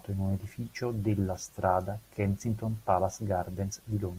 in un edificio della strada Kensington Palace Gardens di Londra.